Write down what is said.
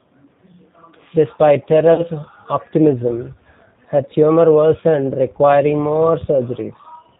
Despite Terrell's optimism, her tumor worsened requiring more surgeries.